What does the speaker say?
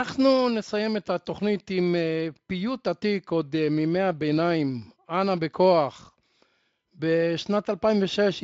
אנחנו נסיים את התוכנית עם אה, פיוט עתיק עוד אה, מימי הביניים, אנה בכוח. בשנת 2006